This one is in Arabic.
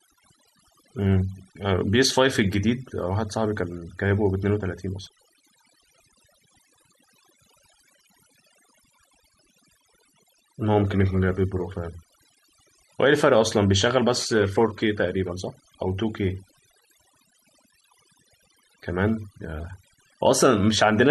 امم آه، بي اس 5 الجديد آه، واحد صاحبي كان جايبه ب 32 اصلا ان هو ممكن يكون جايب برو فعلا وايه الفرق اصلا بيشغل بس 4K تقريبا صح او 2K كمان يا. هو اصلا مش عندنا